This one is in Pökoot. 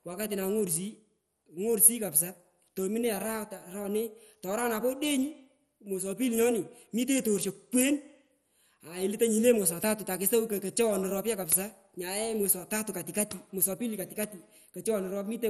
wakatinay ngorshiyi ngiorshiyi kapsa toimunenyi arak arawane to arakra po odeny mwezi wa pili nyoni mitenyi torsho kwen ailutnyi nyini le mwezi wa tatu kesowunyi kochoghonu rop ye kapsa ta le mwezi wa tatu kati kati mwezi wa pili kati kati kochongonu rop mitenyi